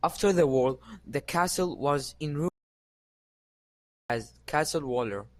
After the war the castle was in as Castle Waller.